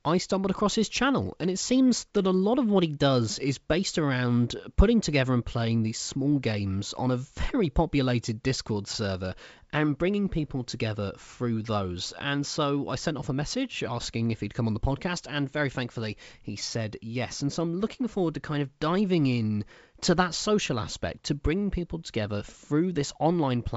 I stumbled across his channel. And it seems that a lot of what he does is based around putting together and playing these small games on a very populated Discord server and bringing people together through those. And so I sent off a message asking if he'd come on the podcast, and very thankfully, he said yes. And so I'm looking forward to kind kind of diving in to that social aspect to bring people together through this online